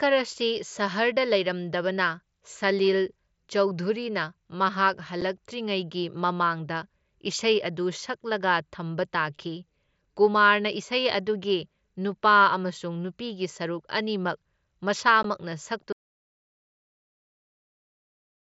ꯑꯁꯤ ꯁꯍꯔꯗ ꯂꯩꯔꯝꯗꯕꯅ ꯁꯂꯤꯜ ꯆꯧꯙꯨꯔꯤꯅ ꯃꯍꯥꯛ ꯍꯜꯂꯛꯇ꯭ꯔꯤꯉꯩꯒꯤ ꯃꯃꯥꯡꯗ ꯏꯁꯩ ꯑꯗꯨ ꯁꯛꯂꯒ ꯊꯝꯕ ꯇꯥꯈꯤ, ꯀꯨꯃꯥꯔꯅ ꯏꯁꯩ ꯑꯗꯨꯒꯤ ꯅꯨꯄꯥ ꯑꯃꯁꯨꯡ ꯅꯨꯄꯤꯒꯤ ꯁꯔꯨꯛ ꯑꯅꯤꯃꯛ ꯃꯁꯥꯃꯛꯅ ꯁꯛꯇꯨꯅ ꯀꯣꯛꯍꯟꯈꯤ꯫